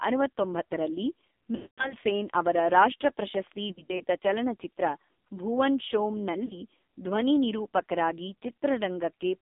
ಸೇನ್ ಅವರ ರಾಷ್ಟ್ರ ಪ್ರಶಸ್ತಿ ವಿಜೇತ ಚಲನಚಿತ್ರ ಭುವನ್ ಶೋಮ್ ನಲ್ಲಿ ಧ್ವನಿ ನಿರೂಪಕರಾಗಿ ಚಿತ್ರರಂಗಕ್ಕೆ